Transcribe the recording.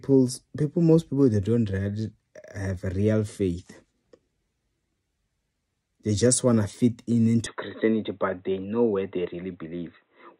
people's people most people they don't have a real faith they just want to fit in into Christianity, but they know where they really believe.